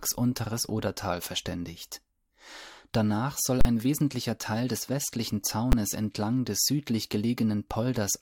Unteres Odertal verständigt. Danach soll ein wesentlicher Teil des westlichen Zaunes entlang des südlich gelegenen Polders